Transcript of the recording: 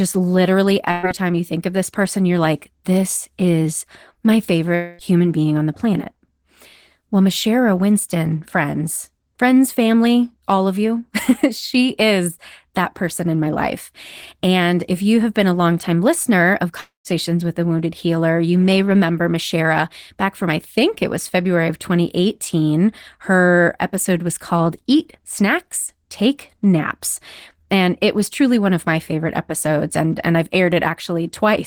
just literally every time you think of this person, you're like, this is my favorite human being on the planet? Well, Mashara Winston, friends, friends, family, all of you, she is that person in my life. And if you have been a longtime listener of Conversations with a Wounded Healer, you may remember Mashara back from, I think it was February of 2018. Her episode was called Eat Snacks, Take Naps and it was truly one of my favorite episodes and and I've aired it actually twice.